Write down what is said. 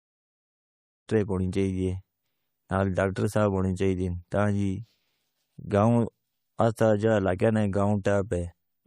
تھا، نال lady doctor ہونے چاہیے تھے، نال ڈاکٹر صاحب ہونے چاہیے تھے۔ تاں جی گاؤں، ہستہ جاں لاکے نا گاؤں ٹاپ ہے،